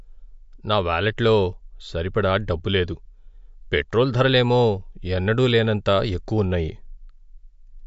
నా వాలెట్లో సరిపడా డబ్బు లేదు, పెట్రోల్ ధరలేమో ఎన్నడూ లేనంత ఎక్కువ ఉన్నాయి.